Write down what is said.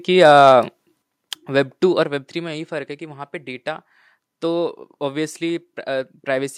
कि web two और web three में यही फ़र्क है कि वहाँ पे डेटा तो ऑब्वियसली प्राइवेसी